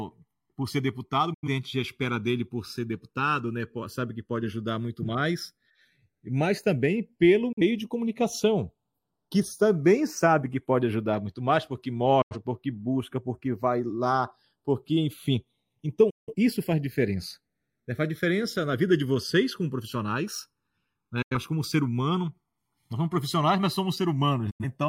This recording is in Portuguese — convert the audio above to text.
por ser deputado, gente já espera dele por ser deputado, né? sabe que pode ajudar muito hum. mais, mas também pelo meio de comunicação, que também sabe que pode ajudar muito mais, porque mostra, porque busca, porque vai lá, porque, enfim. Então, isso faz diferença. Né? Faz diferença na vida de vocês como profissionais, né? mas como ser humano, nós somos profissionais, mas somos seres humanos, Então,